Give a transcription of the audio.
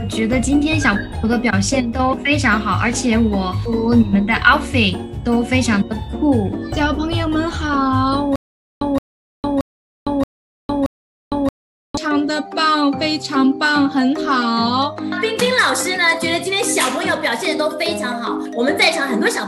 我觉得今天小朋友的表现都非常好，而且我服你们的 outfit 都非常的酷。小朋友们好，我常的棒，非常棒，很好。冰冰老师呢，觉得今天小朋友表现的都非常好，我们在场很多小